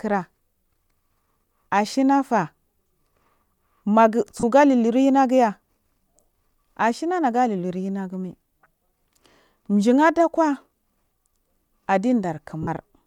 sikura, ashinata magu sugalilil yinaguya ashi na naga lilil yinaguma jiin adakusaw adin dar kinar